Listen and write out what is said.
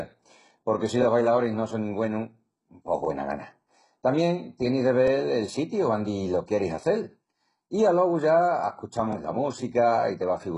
Porque si los bailaoris no sonin güenus, pos güena gana. Tamién tienis de vel el sitiu andi lo quieris hazel. I alogu ya ascuchamus la música i te vas